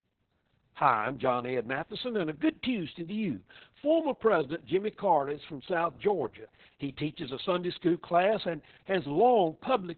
Hi, I'm John Ed Mathison, and a good Tuesday to you. Former President Jimmy Carter is from South Georgia. He teaches a Sunday school class and has long publicly